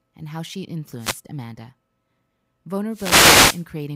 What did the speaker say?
and how she influenced Amanda, vulnerability in creating